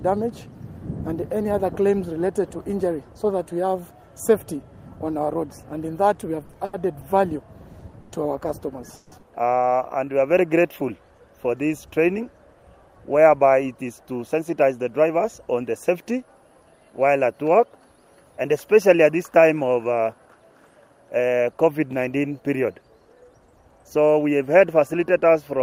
damage and any other claims related to injury, so that we have safety on our roads. And in that, we have added value to our customers. Uh, and we are very grateful for this training, whereby it is to sensitize the drivers on the safety while at work, and especially at this time of uh, uh, COVID-19 period. So we have had facilitators